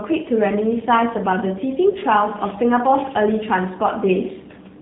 quick to reminisce about the teething trials of Singapore's early transport days